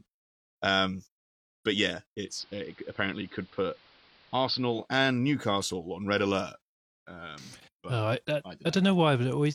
Um, but yeah, it's it apparently could put Arsenal and Newcastle on red alert. Um, oh, I, I, don't I, don't know why, but it always